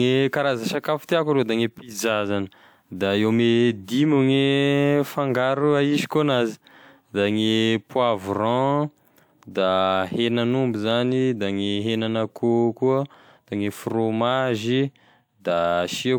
Gne karaza sakafo tiàko arô da gne pizza zany da eo ame dimy eo gne fangaro ahisiko agnazy, da gne poavron, da henan'omby zany, da gne henan'akoho koa da gne frômazy, da asiako